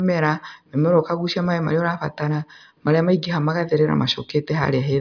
mĩmera, mũmera ũkagucia maaĩ marĩa ũrabatara, marĩa maingĩha magatherera macokete harĩa he